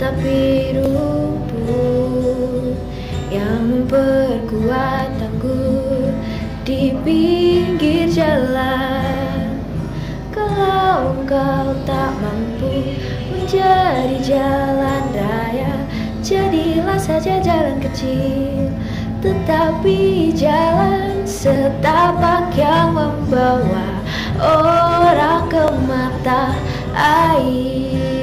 Tetapi rumput yang memperkuat tangguh di pinggir jalan Kalau engkau tak mampu menjadi jalan raya Jadilah saja jalan kecil Tetapi jalan setapak yang membawa orang ke mata air